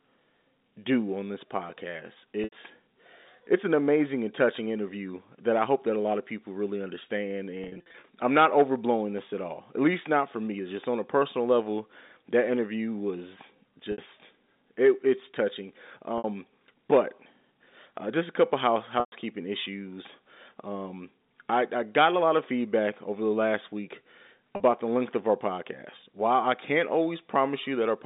do on this podcast. It's it's an amazing and touching interview that I hope that a lot of people really understand. And I'm not overblowing this at all, at least not for me. It's just on a personal level, that interview was just it, it's touching. Um, but uh, just a couple house housekeeping issues. Um, I, I got a lot of feedback over the last week about the length of our podcast. While I can't always promise you that our